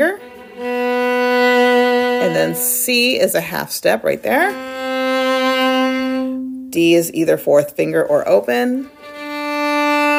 finger. And then C is a half step right there. D is either fourth finger or open.